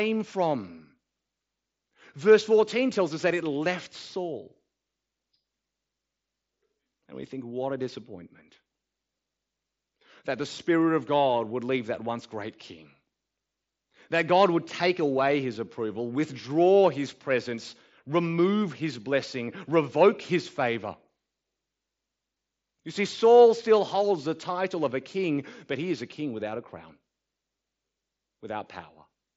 from. Verse 14 tells us that it left Saul. And we think, what a disappointment that the Spirit of God would leave that once great king, that God would take away his approval, withdraw his presence, remove his blessing, revoke his favor. You see, Saul still holds the title of a king, but he is a king without a crown, without power